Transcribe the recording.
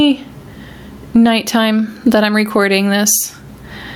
nighttime that I'm recording this,